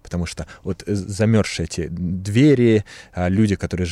потому что вот э, замерзшие эти двери, люди, которые живут